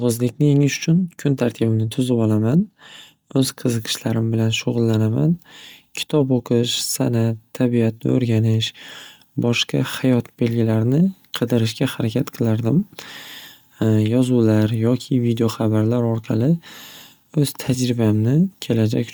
Yolg'izlikni yengish uchun kun tartibimni tuzib olaman, o'z qiziqishlarim bilan shug'illanaman, kitob o'qish, san'at, tabiatni o'rganish, boshqa hayot belgilarini qidirishga harakat qilardim. Yozuvlar yoki videoxabarlar orqali o'z tajribamni kelajak